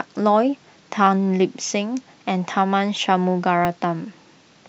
Loy Tan Lip Seng and Tharman Shanmugaratnam